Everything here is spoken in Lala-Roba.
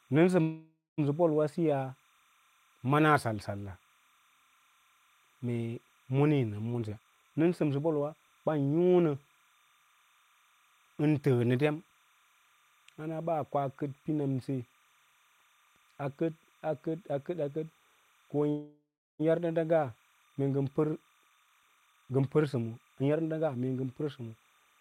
nən səmsə bolwa siyas mana sal salla mee moree nən mon səya, nən səm sə bol wa ɓan yoõ nə ən təə nə ɗem hana ɓaa kwa kəd piɗ anse a kəd, a kəd a kəd, akəd ka hoo ən yar dən dʌ ꞌ nga mee ngən pər səmo ka yau ɗənda ꞌnga mee ngən pər səmo